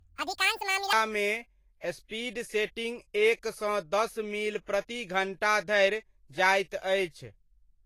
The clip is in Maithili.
अधिकांश मामिलामे स्पीड सेटिङ्ग एक सँ दस मील प्रति घण्टा धरि जाइत अछि।